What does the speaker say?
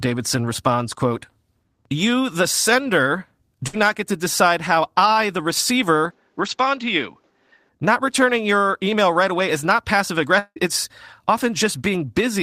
Davidson responds, quote, you, the sender, do not get to decide how I, the receiver, respond to you. Not returning your email right away is not passive aggressive, it's often just being busy